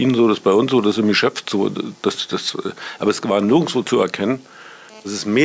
Ihnen so, das ist bei uns so, das ist im Geschäft so. Das, das, äh, aber es war nirgendwo zu erkennen, dass es mehr